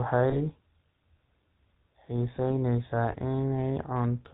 waxay xiisaynaysaa inay cunto